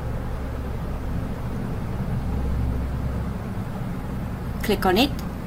click on it.